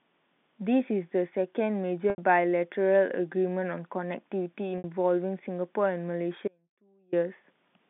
this is the second major bilateral agreement on connectivity involving Singapore and Malaysia years